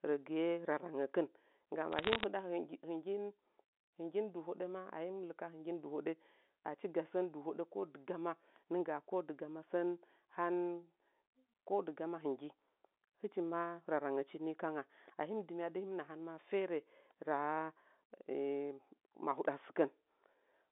rəgiye rarangəkɨn gam ahim hiɗa hɨgen dɨhoɗa ma ahim lɨka hɨgen dɨhoɗe ma achi gasen dɨhodə ko dɨgamama nɨnggə ko dɨgama sən han kodɨgama hɨge hɨchi ma rarangɗchi ni kangga ahim dɨmyadɨ ma hɨm nahan ma fere rə mahuɗa sɨkən